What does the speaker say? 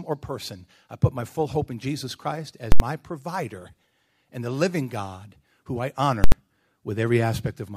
or person. I put my full hope in Jesus Christ as my provider and the living God who I honor with every aspect of my